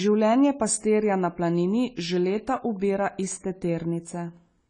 Življenje pastirja na planini že leta ubira iste tirnice.